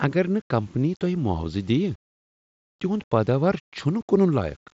اگر نہٕ کمپنی تۄہہ معاوضہٕ دِیہ ، تہند پیداوار چھُنہٕ کٕنُن لایق۔